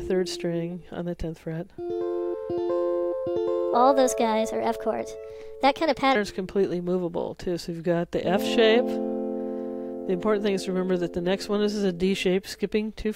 third string on the 10th fret. All those guys are F chords. That kind of pattern's completely movable too. So you've got the F shape. The important thing is to remember that the next one is a D shape, skipping two